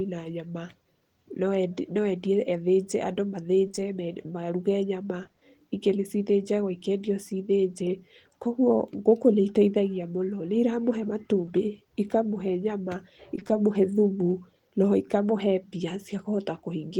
na nyama, no endie andũ mathĩje, maruge nyama ingĩ nĩcithĩjagwo ikendio cithĩnjĩ, koguo ngũkũ nĩ itethagia mũno. Nĩ iramũhe matumbĩ, ikamũhe nyama, ikamũhe thumu noho ikamũhe mbia ciakũhota kũhingia